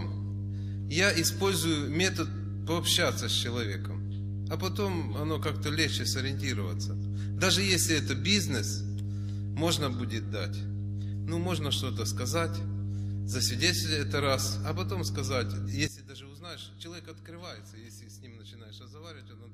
я использую метод пообщаться с человеком. А потом оно как-то легче сориентироваться. Даже если это бизнес, можно будет дать. Ну, можно что-то сказать, засвидетельствовать это раз, а потом сказать, если даже узнаешь, человек открывается, если с ним начинаешь разговаривать, он